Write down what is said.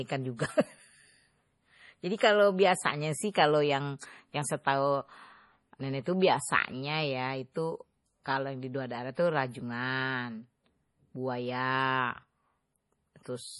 ikan juga adi biasanye sih yang setahu nenek, biasanya ya itu didua darat rajungan, buaya,